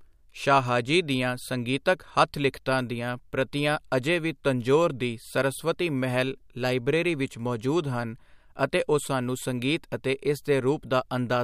ਸ਼ਾਹਾਜੀ ਦੀਆਂ ਸੰਗੀਤਕ ਹੱਥ ਲਿਖਤਾਂ ਦੀਆਂ ਪ੍ਰਤਿਆਂ ਅਜੇ ਵੀ ਤੰਜੋਰ ਦੀ ਸਰਸਵਤੀ ਮਹਿਲ ਲਾਇਬ੍ਰੇਰੀ ਵਿਚ ਮੌਜੂਦ ਹਨ ਅਤੇ ਉਹ ਸਾਨੂੰ ਸੰਗੀਤ ਅਤੇ ਇਸ ਦੇ ਰੂਪ ਦਾ ਅੰਦਾਜ਼ਾ